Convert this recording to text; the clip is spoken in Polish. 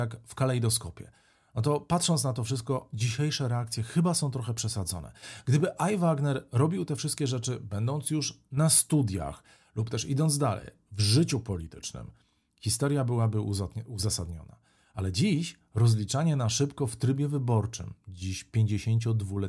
jak w kalejdoskopie no to patrząc na to wszystko, dzisiejsze reakcje chyba są trochę przesadzone. Gdyby I. Wagner robił te wszystkie rzeczy, będąc już na studiach lub też idąc dalej w życiu politycznym, historia byłaby uzasadniona. Ale dziś rozliczanie na szybko w trybie wyborczym, dziś 52-letniego